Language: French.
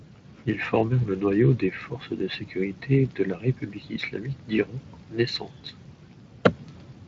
Ils formèrent le noyau des forces de sécurité de la République islamique d'Iran naissante.